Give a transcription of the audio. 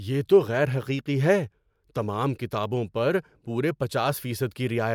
یہ تو غیر حقیقی ہے! تمام کتابوں پر پورے پچاس فیصد کی رعایت